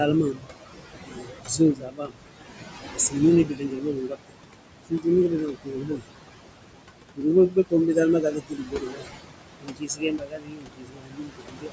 Haala ma, hee asówlta a bàa ma. Baso hinooni he biiŧa njali ma binɓabte, sirtu ndi bibiiŧa mo guungi bogi, gungu bogi unbiiŧayi hal ma gaata wi jódi uwodi woda, gijisi gembe agata núm gijisi ma, annúmte anto